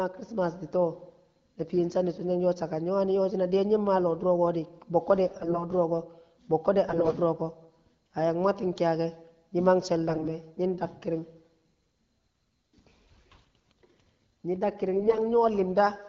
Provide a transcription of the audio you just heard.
kirsimas di to na fiye din chang nyi so nyi yang yo chakka nyi wani, yoh shi a loh duroko bokkode a log duro ko, bokkode a log duro ko, ya yang mwatting kiya ke, nyi mang chelgang me nyi dakkirung nyi dakikkirin nyi yan nyo limda